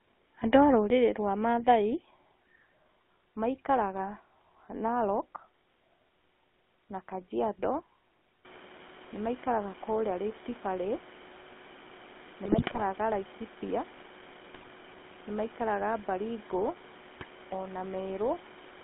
Andũ a rũrĩrĩ rwa Mathai, maikaraga Narok, na Kajiado, nĩ maikaraga kũrĩa Rift Valley, nĩ maikaraga Laikipia, nĩ maikaraga Baringo, ona Meru